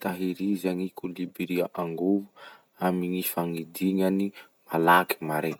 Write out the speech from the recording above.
hitarizan'ny kolibria angovo aminn'ny fanidinany malaky mare?